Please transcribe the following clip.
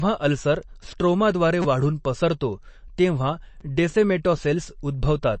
Ulcer स्ट्रोमाद्वारे वाढून पसरतो तेव्हा डेसेमेटॉसेल्स उद्भवतात.